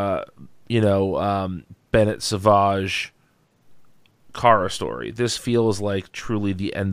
you know, um, Bennett Sauvage Kara story. This feels like truly the end